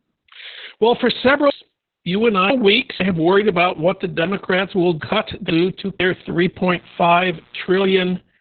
Well, for several weeks, you and I have worried about what the Democrats will do to cut their 3.5 trillion